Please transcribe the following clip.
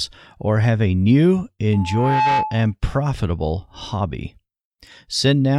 or have a new, enjoyable, and profitable hobby. Send